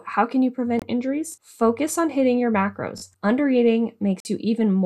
how can you prevent injuries? Focus on hitting your macros. Undereating makes you even